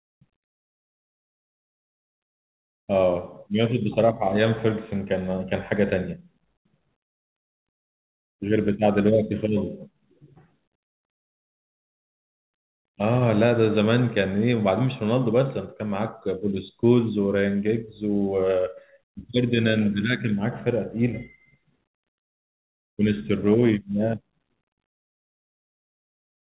اه يونايتد بصراحه ايام فيرجسون كان كان حاجه تانية غير بتاع دلوقتي خالص اه لا ده زمان كان ايه وبعدين مش رونالدو بس انت كان معاك بول سكولز وراين جيجز و آه، فيرديناند لا كان معاك فرقه تقيله ونستر روي لا،